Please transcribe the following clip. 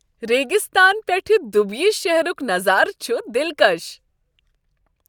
ریگِستان پٮ۪ٹھٕ دُبیی شہرک نظارٕ چھ دلکش ۔